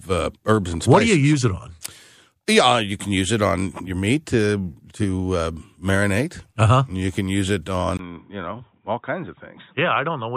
uh, herbs and spices. What do you use it on? Yeah, you can use it on your meat to to uh, marinate. Uh huh. You can use it on you know all kinds of things. Yeah, I don't know what